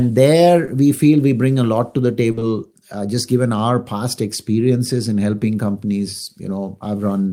there we feel we bring a lot to the table, uh, just given our past experiences in helping companies. You know, I've run